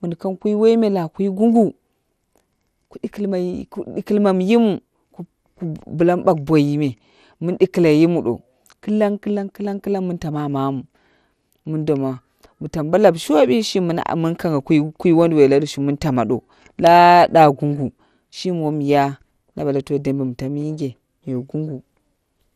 mun kanmg kwi woyime la kwi gungu. Ku dikilimam yimu la mu bak boiyi me, min dikila yimu dow kilang kilang kilang mun tama womamu, mun doma mu tamu bo kai showi shimi mun kangha kwi wonduwoi la lushu mun tama dow la ɗa gungu shimi wom ya na ɓale to dembne mu tam yinge me gungu.